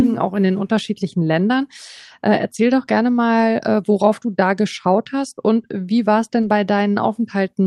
Ligen, auch in den unterschiedlichen Ländern. Äh, erzähl doch gerne mal, äh, worauf du da geschaut hast und wie war es denn bei deinen Aufenthalten